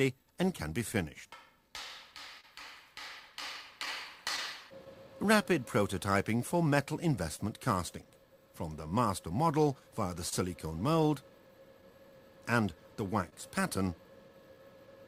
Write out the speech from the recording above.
and can be finished. Rapid prototyping for metal investment casting, from the master model via the silicone mould and the wax pattern